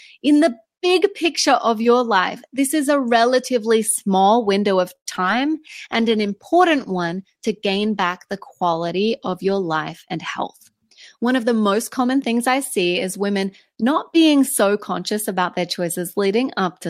In the big picture of your life, this is a relatively small window of time and an important one to gain back the quality of your life and health one of the most common things I see is women not being so conscious about their choices leading up to